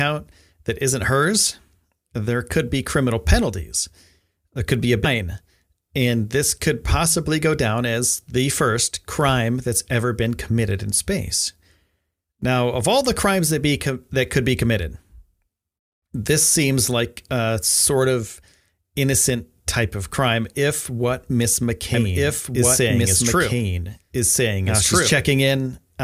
account that isn't hers, there could be criminal penalties. There could be a big fine and this could possibly go down as the first crime that's ever been committed in space. Now, of all the crimes that be com- that could be committed, this seems like a sort of innocent type of crime if what Miss McCain is saying is true. Now she's checking in